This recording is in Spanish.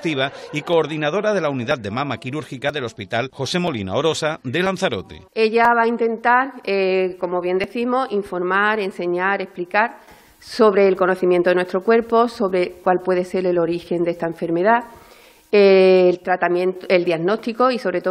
digestiva y coordinadora de la unidad de mama quirúrgica del Hospital José Molina Orosa de Lanzarote. Ella va a intentar, eh, como bien decimos, informar, enseñar, explicar sobre el conocimiento de nuestro cuerpo, sobre cuál puede ser el origen de esta enfermedad, el, tratamiento, el diagnóstico y sobre todo